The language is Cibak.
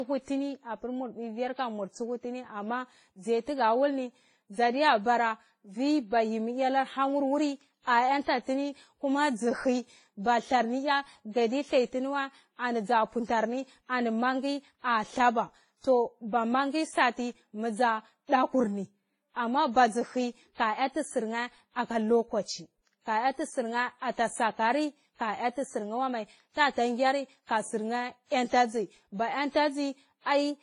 tsuhuhini mabir urwa fear mur tsuhuhini, tse satebara ka yimi anar hakwye, a antatini, kuma basu ha, bar thlarniya basu bulu banida thlantawa ni subu darni ani mangi ar faba, ba mangi fati misa dakurni ka yeti siye ka ah sirye arta sakari, ka eh siryiwamai, kaga kye ka tsirya enta si ba eyatasi ai.